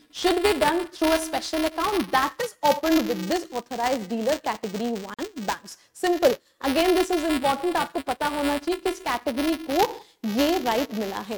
should be done through a special account that is opened with this authorized dealer category 1 banks. Simple. Again this is important. You पता होना चाहिए किस category ko ye right मिला